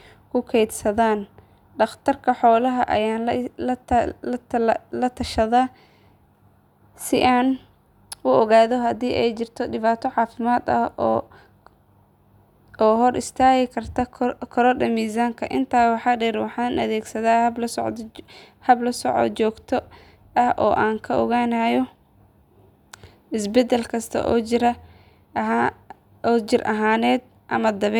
u kaydsadaan. Dhaqtar xoolaad ayaan la tashadaa si aan u ogaado haddii ay jirto dhibaato caafimaad oo hor istaagi karta korodhka miisaanka. Intaa waxaa dheer waxaan adeegsadaa hab la socod joogto ah oo aan ku ogaanayo isbeddel kasta oo jir ahaaneed ama